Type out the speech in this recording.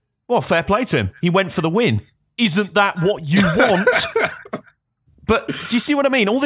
well, fair play to him. He went for the win. Isn't that what you want But do you see what I mean? All